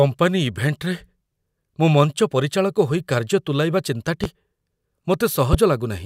Company ଇଭେଣ୍ଟରେ, ମୁଁ ମଞ୍ଚ ପରିଚାଳକ ହୋଇ କାର୍ଯ୍ୟ ତୁଲାଇବା ଚିନ୍ତାଟି ମୋତେ ସହଜ ଲାଗୁ ନାହିଁ।